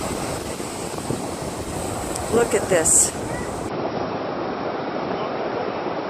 Look at this.